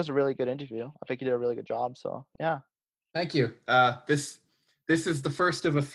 was a really good interview. I think you did a really good job. So yeah. Thank you. Uh, this this is the first of a